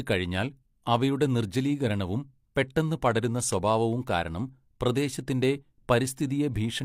കഴിഞ്ഞാൽ, അവയുടെ നിർജ്ജലീകരണവും പെട്ടെന്ന് പടരുന്ന സ്വഭാവവും കാരണം പ്രദേശത്തിന്റെ പരിസ്ഥിതിയെ